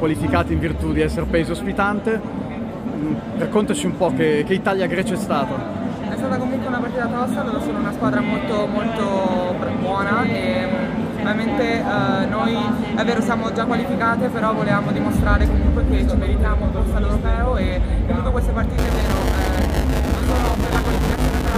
qualificati in virtù di essere paese ospitante. Mm, raccontaci un po' che, che Italia-Grecia è stata. È stata comunque una partita tosta, dove sono una squadra molto, molto buona e mm, ovviamente eh, noi è vero siamo già qualificate però volevamo dimostrare comunque che ci meritiamo il posto all'europeo e comunque queste partite è vero eh, per la qualificazione però